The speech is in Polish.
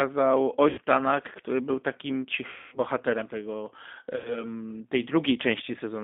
pokazał Ojt Tanak, który był takim cichym bohaterem tego, um, tej drugiej części sezonu